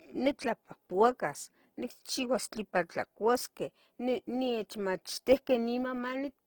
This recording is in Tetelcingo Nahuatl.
nitlapuapacas, nicchiuas tli patlacuasqueh ni- nichmachtihqueh nimaman